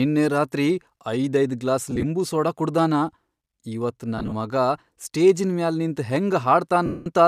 ನಿನ್ನೆ ರಾತ್ರಿ ಐದೈದ್ ಗ್ಲಾಸ್ ಲಿಂಬು ಸೋಡಾ ಕುಡ್ದಾನ, ಇವತ್ ನನ್ ಮಗಾ ಸ್ಟೇಜಿನ್ ಮ್ಯಾಲ್ ನಿಂತ್ ಹೆಂಗ ಹಾಡ್ತಾನೋ ಏನೋ